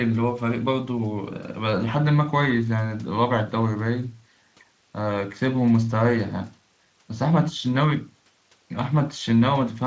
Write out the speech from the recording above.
اللي هو فريق برضه آه، لحد ما كويس يعني رابع الدوري باين آه، كسبهم مستريح يعني بس احمد الشناوي احمد الشناوي ما تفهمش